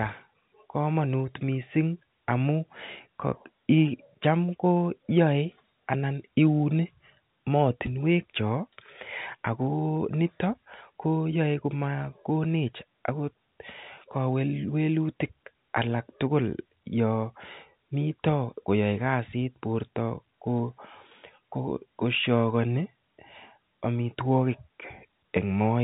komonut mising amu cham koyoei anan iuni moatinwek chok ako nitok kiyaei komakone h akot kewelwelutik alak tugul yo mito koyaei kasit porto ko shokoni amitwagik eng moet.